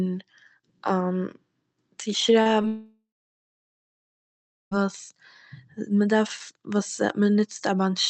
און צו שרייבן, וואס מ'דארף, וואס מ'נוצט א באנטש